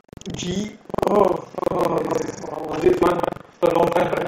G oh oh how is how was it fun after a long time right